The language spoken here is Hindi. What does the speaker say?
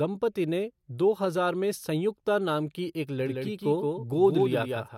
दंपति ने दो हजार में संयुक्ता नाम की एक लड़की को गोद लिया था।